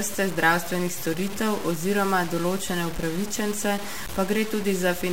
vrste zdravstvenih storitev oziroma določene upravičence pa gre tudi za